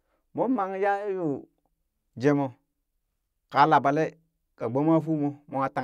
Moon mang yaa ya yoo jemo ka labelee ka gbomo fuu moo mwa